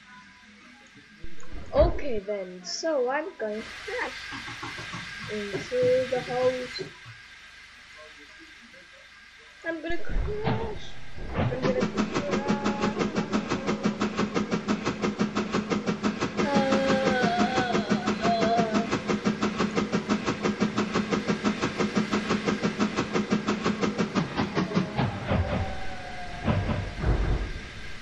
Okay then, so I'm going back into the house. I'm gonna crash.